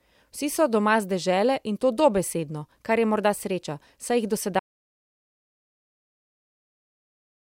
Vsi so doma z dežele, in to dobesedno, kar je morda sreča, saj jih dosedanji od